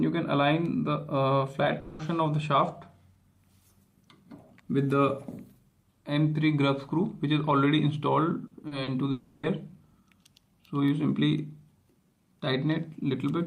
you can align the uh, flat portion of the shaft with the M3 grub screw which is already installed uh, into gear so you simply tighten it little bit